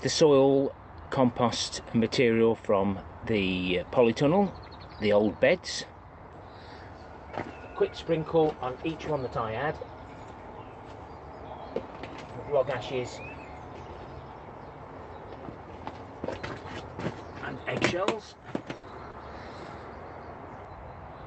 the soil compost material from the polytunnel, the old beds. A quick sprinkle on each one that I add. Log ashes shells.